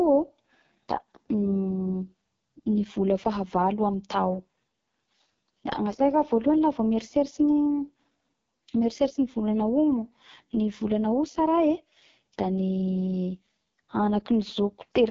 o da uhm vola fahavalo amy tao da gnatsiko ao voalohany la vo mieritseritsy ny mieritseritsy ny volana vola aout ny volana aout tsaray e da ny anaky zokiko